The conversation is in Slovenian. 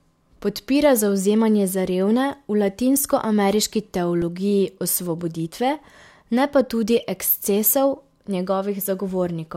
Podpira zavzemanje za revne v latinskoameriški teologiji osvoboditve, ne pa tudi ekscesov njegovih zagovornikov.